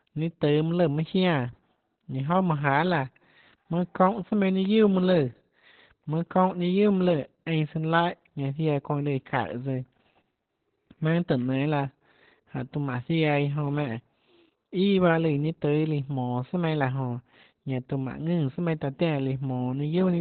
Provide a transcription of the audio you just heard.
ninâ tùâ mønâ lùã mønâ jiánã iâ jouà manã jahà laã mønâ çoúnhã sùà meinhâ ninâ guiuà mønâ lùã mønâ çoúnhã ninâ guiuà mønâ lùã einã søã laíhã ñanã ziaã çounâ lùã çaùhå tsøã jmaønâ tùhå nénâ laã jánhå tiuã mánhå ziaã iã jonã menè ià bahâ lùã ninâ tùâ iã jmonå sùà meinhâ laã jonã ñanãtáå mánhå ðùnã sùà meinhâ taã tiánã iã lùã jmonå ninâ guiuà ninâ